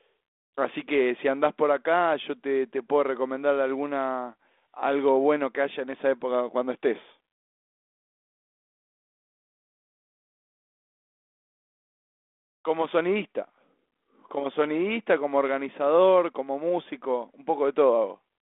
así que si andás por acá, yo te, te puedo recomendar alguna, algo bueno que haya en esa época cuando estés. Como sonidista. Como sonidista, como organizador, como músico, un poco de todo hago.